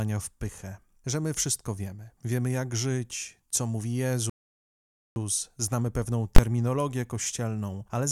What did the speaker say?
w pychę, że my wszystko wiemy. Wiemy jak żyć, co mówi Jezus, znamy pewną terminologię kościelną, ale